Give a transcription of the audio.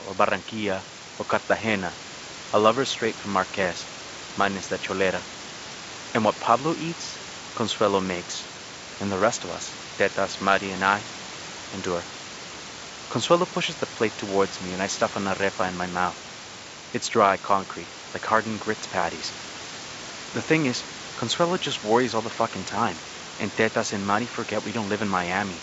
or Barranquilla or Cartagena, a lover straight from Marquez, minus the cholera. And what Pablo eats, Consuelo makes. And the rest of us, Tetas, Mari, and I, endure. Consuelo pushes the plate towards me, and I stuff an arepa in my mouth. It's dry concrete, like hardened grits patties. The thing is, Consuelo just worries all the fucking time, and Tetas and Manny forget we don't live in Miami,